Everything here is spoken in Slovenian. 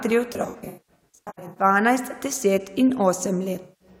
tri otroke, stare dvanajst, deset in osem let.